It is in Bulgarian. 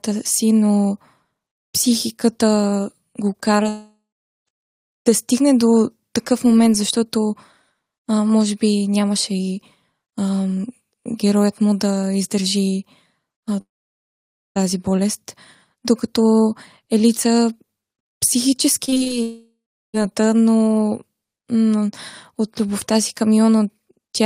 си, но психиката го кара да стигне до такъв момент, защото а, може би нямаше и а, героят му да издържи а, тази болест, докато Елица психически срината, но, но от любовта си към Йоно